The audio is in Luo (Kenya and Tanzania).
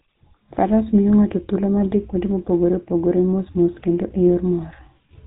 Faras miyo ng'ato thuolo mar dhi kuonde mopogore opogore mos mos kendo e yor mor.